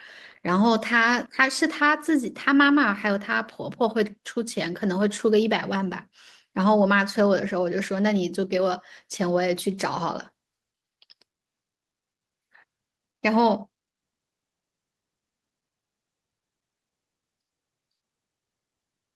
然后她她是她自己，她妈妈还有她婆婆会出钱，可能会出个一百万吧。然后我妈催我的时候，我就说那你就给我钱，我也去找好了。然后。